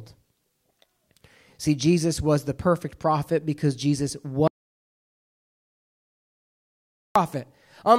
See, Jesus was the perfect prophet because Jesus was prophet.